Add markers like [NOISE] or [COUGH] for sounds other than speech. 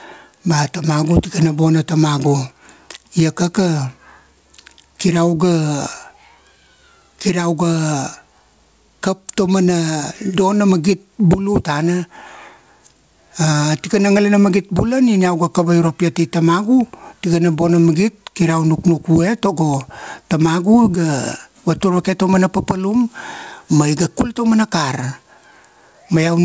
Ba tamagu tikana bona tamagu. Iakaka, kir iau ga, kir iau ga, kap tamana, dona magit bulu tana. [HESITATION] Tikana ngalana magit bula nina iau ga kavoropia tai tamagu, tikana bona magit kir iau nuknukue tago, iga, vatur vake taumana papalum, ma iga kul taumana kar. Ma iau